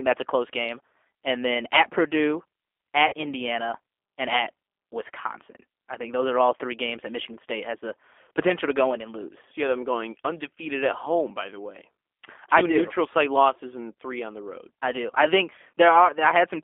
that's a close game. And then at Purdue, at Indiana, and at Wisconsin. I think those are all three games that Michigan State has the potential to go in and lose. So you have them going undefeated at home, by the way. Two I do. neutral site losses and three on the road. I do. I think there are. I had some